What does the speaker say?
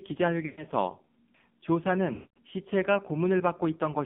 기자회견에서 조사는 시체가 고문을 받고 있던